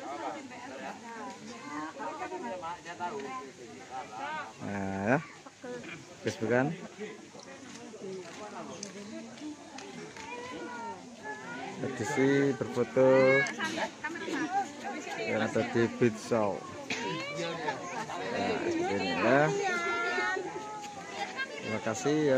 nah terus bukan Tadi berfoto yang ada di beach show nah, seperti ini ya terima kasih ya